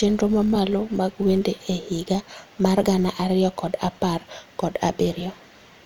chenro mamalo mag wende e higa mar gana ariyo kod apar kod abiriyo